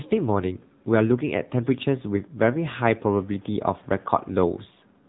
Tuesday morning we're looking at temperatures with very high probability of record lows